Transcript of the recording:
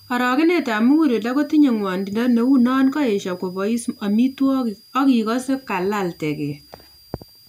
Arogenet ab muguleldo kotinye ngwonindo neu non koesho koboois amitwokik and igose kalal teget